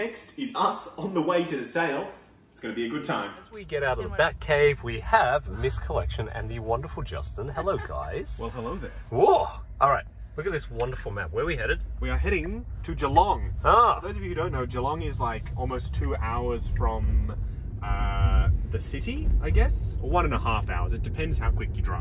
next is us on the way to the sale it's going to be a good time. As we get out of the bat cave, we have Miss Collection and the wonderful Justin. Hello, guys. well, hello there. Whoa! All right. Look at this wonderful map. Where are we headed? We are heading to Geelong. Ah. For those of you who don't know, Geelong is like almost two hours from uh, the city, I guess, or one and a half hours. It depends how quick you drive.